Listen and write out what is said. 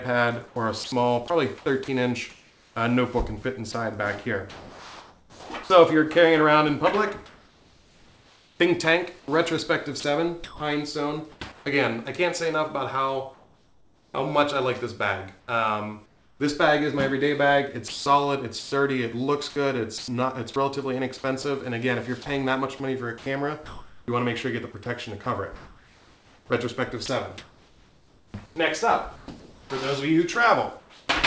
iPad, or a small, probably 13 inch uh, notebook can fit inside back here. So if you're carrying it around in public, Think Tank, Retrospective 7, Pinestone. Again, I can't say enough about how how much I like this bag. Um, this bag is my everyday bag. It's solid, it's sturdy, it looks good, it's not it's relatively inexpensive. And again, if you're paying that much money for a camera, you want to make sure you get the protection to cover it. Retrospective 7. Next up, for those of you who travel,